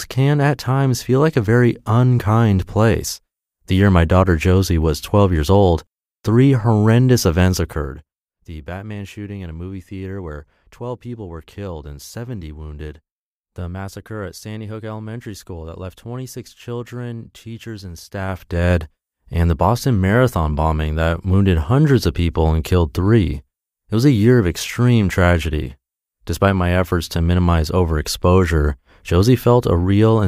can at times feel like a very unkind place. The year my daughter Josie was 12 years old, three horrendous events occurred the Batman shooting in a movie theater where 12 people were killed and 70 wounded, the massacre at Sandy Hook Elementary School that left 26 children, teachers, and staff dead, and the Boston Marathon bombing that wounded hundreds of people and killed three. It was a year of extreme tragedy, Despite my efforts to minimize overexposure, Josie felt a real and